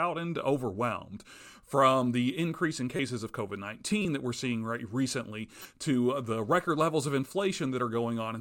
out and overwhelmed. From the increase in cases of COVID 19 that we're seeing right recently, to uh, the record levels of inflation that are going on, and